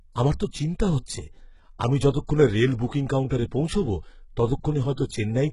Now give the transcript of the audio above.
আমার তো চিন্তা হচ্ছে আমি যতক্ষণে রেল বুকিং কাউন্টারে পৌঁছব ততক্ষণে হয়তো চেন্নাই